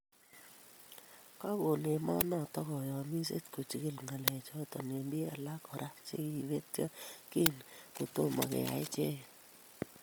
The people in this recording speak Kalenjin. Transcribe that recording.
Kakon emonoto koyomiset kojigil ng'alechoto ak bik alak kora che kibetyo kiit netomo koyai icheket